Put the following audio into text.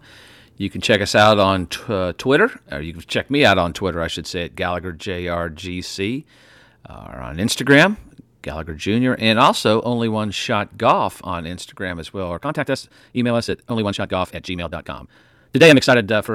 You can check us out on t- uh, Twitter, or you can check me out on Twitter, I should say, at GallagherJRGC, uh, or on Instagram, Gallagher Jr., and also Only One Shot Golf on Instagram as well, or contact us, email us at onlyoneShotGolf at gmail.com. Today, I'm excited uh, for